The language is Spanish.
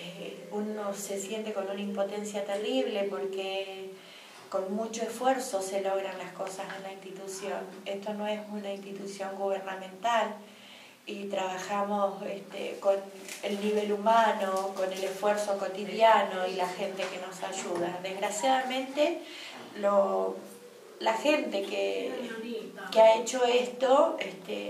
Eh, uno se siente con una impotencia terrible porque con mucho esfuerzo se logran las cosas en la institución. Esto no es una institución gubernamental, y trabajamos este, con el nivel humano, con el esfuerzo cotidiano y la gente que nos ayuda. Desgraciadamente, la gente que, ha hecho esto este,